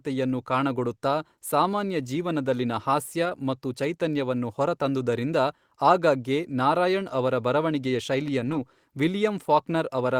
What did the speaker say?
ಮಾನವತೆಯನ್ನು ಕಾಣಗೊಡುತ್ತಾ ಸಾಮಾನ್ಯ ಜೀವನದಲ್ಲಿನ ಹಾಸ್ಯ ಮತ್ತು ಚೈತನ್ಯವನ್ನು ಹೊರತಂದುದರಿಂದ, ಆಗಾಗ್ಗೆ ನಾರಾಯಣ್ ಅವರ ಬರವಣಿಗೆಯ ಶೈಲಿಯನ್ನು ವಿಲಿಯಂ ಫಾಕ್ನರ್ ಅವರ